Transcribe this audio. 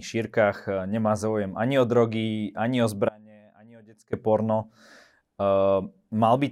šírkach, e, nemá záujem ani o drogy, ani o zbranie, porno. E, mal by